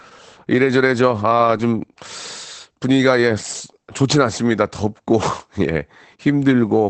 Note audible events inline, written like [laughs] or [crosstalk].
이래저래 저 아, 좀 분위기가 예, 좋진 않습니다. 덥고 [laughs] 예. 힘들고